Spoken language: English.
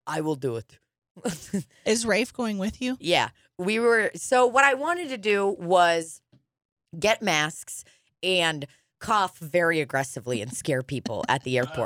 I will do it. Is Rafe going with you? Yeah. We were so what I wanted to do was get masks and cough very aggressively and scare people at the airport.